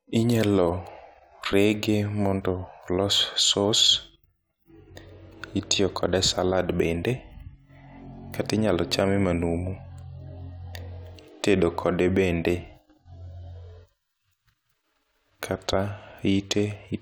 Inyalo rege mondo olos sauce , itiyo kode e salad bende kati nyalo chame manumu , itedo kode bende kata ite